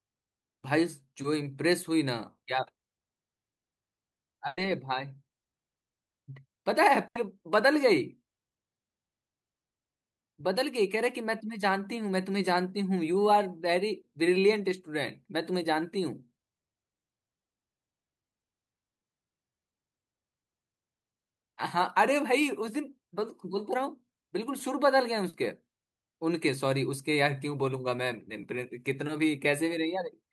भाई जो इम्प्रेस हुई ना क्या अरे भाई पता है फिर बदल गई बदल गई कह रहे कि मैं तुम्हें जानती हूँ मैं तुम्हें जानती हूँ you are very brilliant student मैं तुम्हें जानती हूँ हाँ अरे भाई उस दिन बोल बोल तो रहा हूँ बिल्कुल सुर बदल गए उसके उनके सॉरी उसके यार क्यों बोलूंगा मैं प्रे- कितना भी कैसे भी रही यार